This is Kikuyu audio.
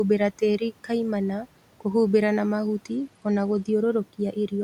kuhũmbira tĩri kaimana, kũhumbĩra na mahuti ona gũthiũrũrũkia irio